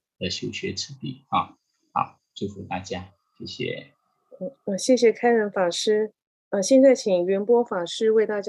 的修学此地啊。好，祝福大家，谢谢。嗯，谢谢开仁法师。呃，现在请圆波法师为大家